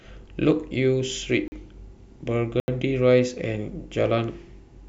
Loke Yew Street Burgundy Rise and Jalan